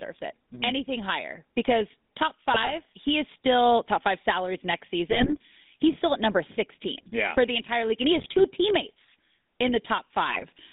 deserves it. Mm-hmm. Anything higher because top five, he is still top five salaries next season. He's still at number 16 yeah. for the entire league. And he has two teammates in the top five.